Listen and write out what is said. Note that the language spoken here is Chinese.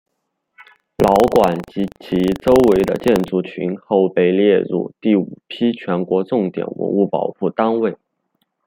老馆及其周围的建筑群后被列入第五批全国重点文物保护单位。